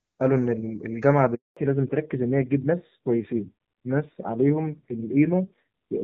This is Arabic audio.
قالوا ان ال- الجامعه دلوقتي لازم تركز ان هي تجيب ناس كويسين ناس عليهم القيمه